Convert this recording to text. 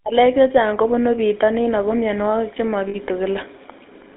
Ng'alek chechang' kopunu pitonin ako mianwogik che mapitu kila